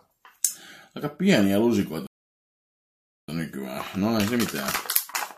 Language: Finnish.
Aika pieniä lusikoita nykyään. No ei se mitään.